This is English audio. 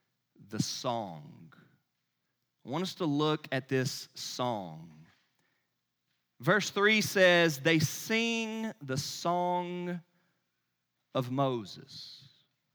the song. I want us to look at this song. Verse 3 says, They sing the song of Moses.